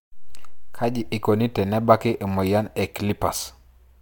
Kaji eikoni tenebaki emoyian e CLIPPERS?